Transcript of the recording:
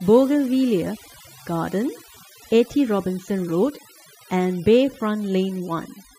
Bougainvillea Garden eighty Robinson Road and Bayfront Lane one